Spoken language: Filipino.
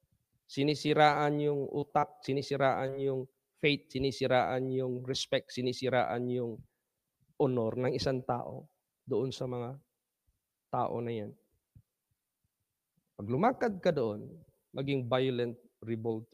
Sinisiraan yung utak, sinisiraan yung faith, sinisiraan yung respect, sinisiraan yung honor ng isang tao doon sa mga tao na yan. Pag lumakad ka doon, maging violent revolter